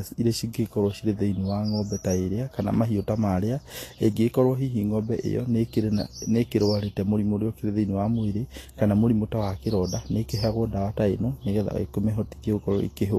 irĩa cingĩkorwo cirĩ thĩiniĩ wa ng'ombe ta ĩrĩa, kana mahiũ ta marĩa, ĩngĩgĩkorwo hihi ng'ombe ĩ yo nĩkĩrwarite mũrimũ ũrĩa ũkĩrĩ thĩiniĩ wa mwĩrĩ, kana mũrimũ ta wa kĩronda, nĩkĩheagwo ndawa na ĩno nĩgetha ĩmehotithie gũkorwo ĩkĩhũrana